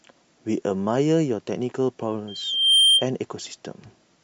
we admire your technical prowess and ecosystem